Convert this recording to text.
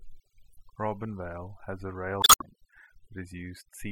Robinvale has a rail that is used